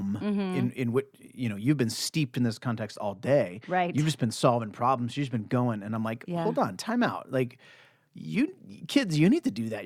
mm-hmm. in, in what, you know, you've been steeped in this context all day. Right. You've just been solving problems. You've just been going. And I'm like, yeah. hold on, time out. Like, you kids, you need to do that